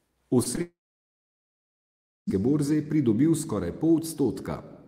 Osrednji tokijske borze je pridobil skoraj pol odstotka.